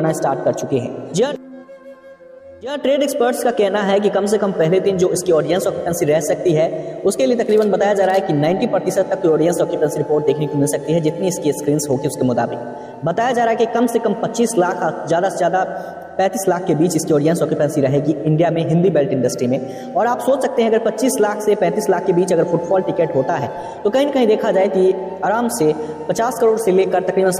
start कर चुके हैं जहाँ यह ट्रेड एक्सपर्ट्स का कहना है कि कम से कम पहले दिन जो इसकी ऑडियंस ऑक्यूपेंसी रह सकती है उसके लिए तकरीबन बताया जा रहा है कि 90 प्रतिशत तक की ऑडियंस ऑक्यूपेंसी रिपोर्ट देखने को मिल सकती है जितनी इसकी स्क्रीन होगी उसके मुताबिक बताया जा रहा है कि कम से कम 25 लाख ज़्यादा से ज़्यादा 35 लाख के बीच इसकी ऑडियंस ऑक्यूपेंसी रहेगी इंडिया में हिंदी बेल्ट इंडस्ट्री में और आप सोच सकते हैं अगर 25 लाख से 35 लाख के बीच अगर फुटफॉल टिकट होता है तो कहीं ना कहीं देखा जाए कि आराम से 50 करोड़ से लेकर तकरीबन